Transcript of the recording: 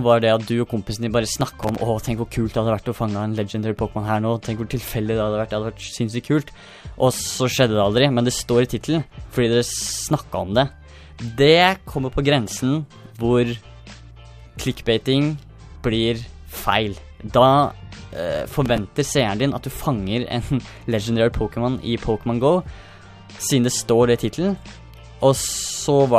var det at du og kompisen din bare snakka om Å, tenk hvor kult det hadde vært å fange en legendary Pokémon her nå. Tenk hvor tilfeldig det hadde vært. Det hadde vært sinnssykt kult. Og så skjedde det aldri, men det står i tittelen fordi dere snakka om det. Det kommer på grensen hvor clickbating blir feil. Da øh, forventer seeren din at du fanger en legendary Pokémon i Pokémon Go, siden det står det i tittelen. Og så var